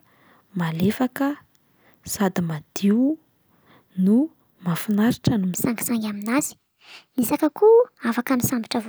malefaka sady madio no mahafinaritra ny misangisangy aminazy, ny saka koa afaka misambotra